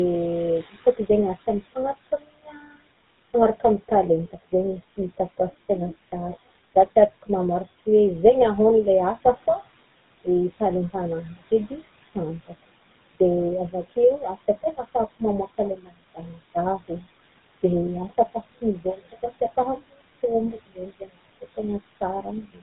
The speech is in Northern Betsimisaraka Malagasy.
de hitako zegny asa mifanaraka amin'ny ah mifanaraka amin'ny talentako zegny izy hitako koa asa tegna tsara, za tsy afaky mamaritry hoe zegny ahoagny le asa fô eh talentagnahy ndraiky edy fantanko, de avy akeo asa tegna ahafahako mamoaka le maha zaho zaho de asa ahafahako mivelatra koa sy ahafahako mitombo, zegny zegny asa tegna tsara aminahy